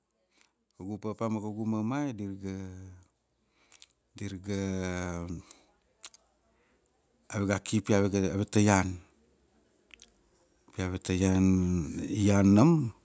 kaugu papa ma kaugu mama, dir ga, dir ga, avega ki pi avega, aveta ian, pi aveta ian, ian nam,